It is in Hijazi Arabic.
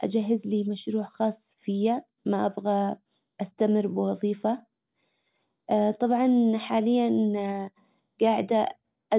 اجهز لي مشروع خاص فيا ما ابغى استمر بوظيفة طبعا حاليا جاعدة